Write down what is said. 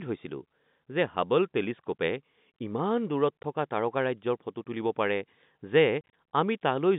হৈছিলো যে হাবল টেলিস্ক'পে ইমান দূৰত থকা তাৰকাৰাজ্যৰ ফটো তুলিব পাৰে যে আমি তালৈ